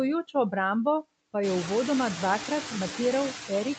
Gostujočo obrambo pa je uvodoma dvakrat matiral Erik